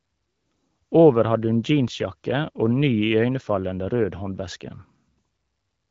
Over hadde hun jeansjakke og ny iøynefallende rød håndveske.